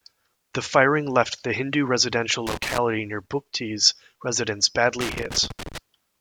The firing left the Hindu residential locality near Bugti's residence badly hit.